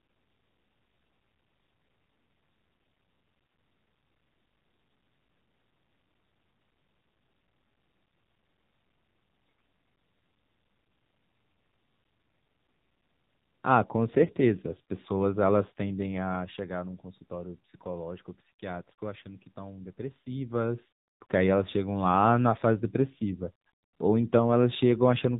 Ah, com certeza. As pessoas elas tendem a chegar num consultório psicológico ou psiquiátrico achando que estão depressivas, porque aí elas chegam lá na fase depressiva. Ou então elas chegam achando